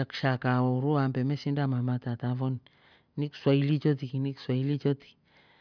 kishaka uruuu aambe umesinda mama aau tatafo ndi ni kiswahili cho tiki. nikiswahili cho tiki